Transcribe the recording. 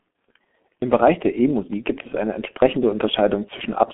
Im Bereich der E-Musik gibt es eine entsprechende Unterscheidung zwischen "absoluter